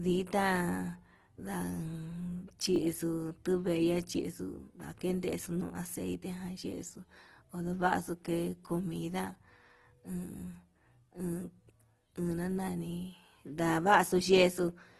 ditá nachixu tuveña yexuu ndaken texon aceite nayexu onduvaxu ke'e comida an an una nani, ndavaxuu yexuu